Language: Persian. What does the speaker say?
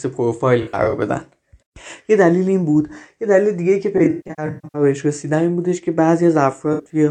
پروفایل قرار بدن یه دلیل این بود یه دلیل دیگه که پیدا کردم و بهش رسیدم این بودش که بعضی از افراد توی